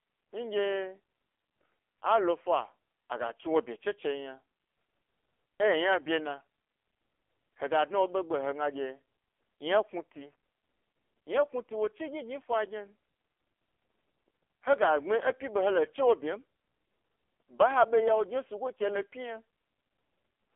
nɗye alo fa aga chniwo bye chechen yna ė yi ynabye na hega dua wo ɓe gbe he gna ɗye yna knuti, hega gbmi e pyi ɓe hdo chewo byen ba ha ɓe yawo gni'o esugo ke lo pyi yna